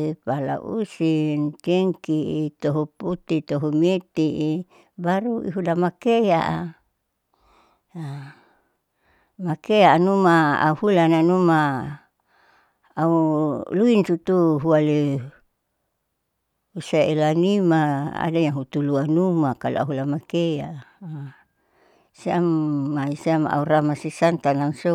palausin, cengki'i tohoputi tohometi'i baru ihulamakea. makea anuma ahulananuma auluin tutuhuale lusaelanima ada yang hutuluanuma kalo ahualamakea siam maisiam auramas sisantannam so